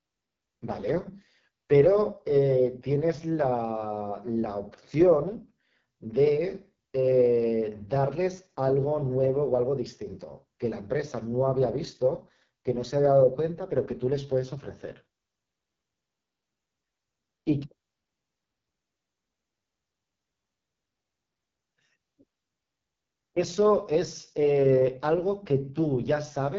¿vale? Pero eh, tienes la, la opción de eh, darles algo nuevo o algo distinto que la empresa no había visto, que no se había dado cuenta, pero que tú les puedes ofrecer y Eso es eh, algo que tú ya